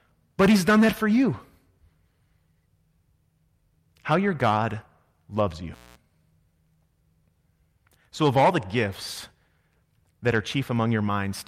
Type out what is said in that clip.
but he's done that for you. How your God loves you. So, of all the gifts that are chief among your minds, still